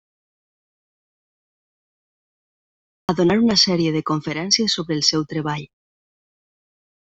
a donar una sèrie de conferències sobre el seu treball.